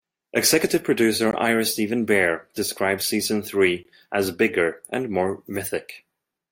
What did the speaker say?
Executive Producer Ira Steven Behr described season three as bigger and more mythic.